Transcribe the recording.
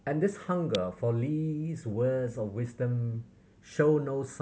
and this hunger for Lee's words of wisdom show no